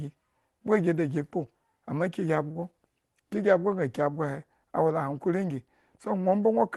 gi, baga gi da gi ekpu, ammaaki gi abgo kigi abgo banki abgo he, a wo la hankuri gi, so gno mbo nwo ka